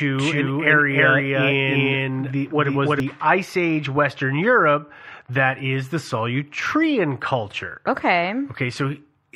to an area in the what it was the Ice Age Western Europe that is the Solutrean culture. Okay. Okay, so